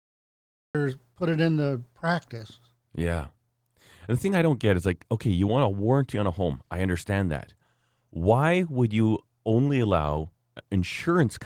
graders put it into practice. Yeah. And the thing I don't get is like, okay, you want a warranty on a home. I understand that. Why would you only allow insurance